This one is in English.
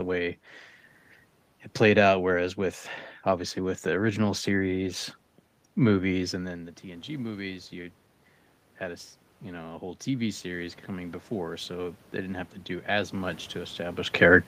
the way it played out. Whereas with obviously with the original series movies and then the TNG movies, you had a you know a whole TV series coming before, so they didn't have to do as much to establish